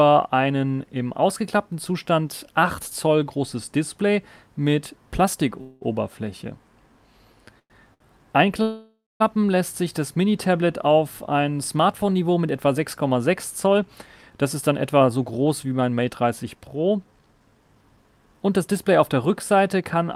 über einen im ausgeklappten Zustand 8 Zoll großes Display mit Plastikoberfläche. Einklappen lässt sich das Mini-Tablet auf ein Smartphone-Niveau mit etwa 6,6 Zoll. Das ist dann etwa so groß wie mein Mate 30 Pro. Und das Display auf der Rückseite kann